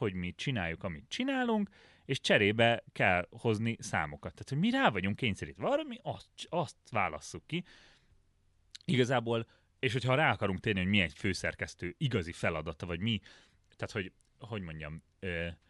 hogy mi csináljuk, amit csinálunk, és cserébe kell hozni számokat. Tehát, hogy mi rá vagyunk kényszerítve arra, mi azt, azt válasszuk ki. Igazából, és hogyha rá akarunk térni, hogy mi egy főszerkesztő igazi feladata, vagy mi, tehát, hogy, hogy mondjam,